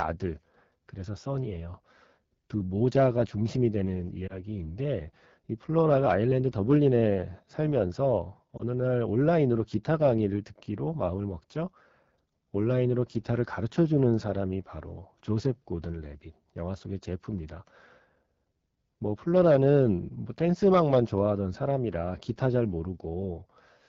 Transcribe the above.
아들 그래서 선이에요. 두 모자가 중심이 되는 이야기인데 이 플로라가 아일랜드 더블린에 살면서 어느 날 온라인으로 기타 강의를 듣기로 마음을 먹죠. 온라인으로 기타를 가르쳐 주는 사람이 바로 조셉 고든 레빈, 영화 속의 제프입니다. 뭐 플러라는 뭐 댄스 음악만 좋아하던 사람이라 기타 잘 모르고